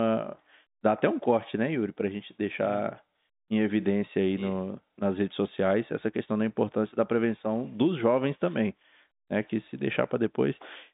uma. Dá até um corte, né, Yuri, pra gente deixar em evidência aí no, nas redes sociais, essa questão da importância da prevenção dos jovens também, né? Que se deixar para depois.